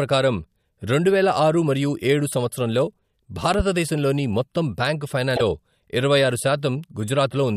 ప్రకారం, రెండువేల ఆరు మరియు ఏడు సంవత్సరంలో, భారతదేశంలోని మొత్తం బ్యాంక్ ఫైనాన్స్లో ఇరవై ఆరు శాతం గుజరాత్లో